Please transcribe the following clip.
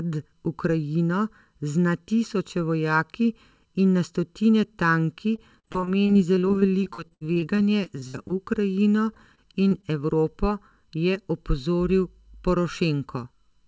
nad Ukrajino z na tisoče vojaki in na stotine tanki pomeni zelo veliko tveganje za Ukrajino in Evropo, je opozoril Porošenko.